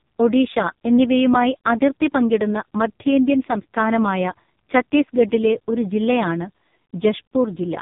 ഒഡീഷ എന്നിവയുമായി അതിർത്തി പങ്കിടുന്ന മധ്യേന്ത്യൻ സംസ്ഥാനമായ ഛത്തീസ്ഗഢിലെ ഒരു ജില്ലയാണ് ജഷ്പൂർ ജില്ല.